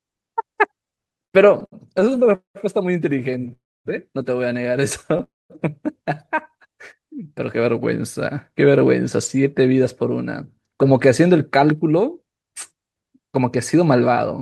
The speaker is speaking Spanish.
Pero es una respuesta muy inteligente, no te voy a negar eso. Pero qué vergüenza, qué vergüenza, siete vidas por una. Como que haciendo el cálculo, como que ha sido malvado